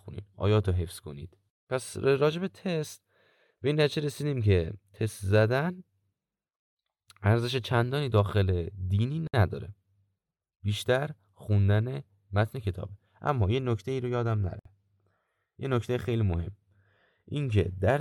بخونید آیات رو حفظ کنید پس راجب تست به این نتیجه رسیدیم که تست زدن ارزش چندانی داخل دینی نداره بیشتر خوندن متن کتابه اما یه نکته ای رو یادم نره یه نکته خیلی مهم اینکه درس